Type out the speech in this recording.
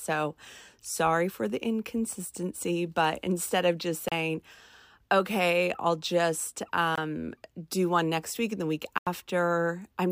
So sorry for the inconsistency, but instead of just saying, okay, I'll just um, do one next week and the week after, I'm